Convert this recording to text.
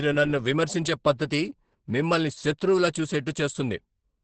నన్ను విమర్శించే పద్ధతి మిమ్మల్ని శత్రువులా చూసేట్టు చేస్తుంది.